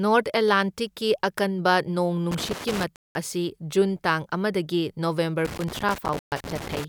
North ꯑꯦꯠꯂꯥꯟꯇꯤꯛꯀꯤ ꯑꯀꯟꯕ ꯅꯣꯡ ꯅꯨꯡꯁꯤꯠꯀꯤ ꯃꯇꯝ ꯑꯁꯤ ꯖꯨꯟ ꯇꯥꯡ ꯑꯃꯗꯒꯤ ꯅꯕꯦꯝꯕꯔ ꯀꯨꯟꯊ꯭ꯔꯥ ꯐꯥꯎꯕ ꯆꯠꯊꯩ꯫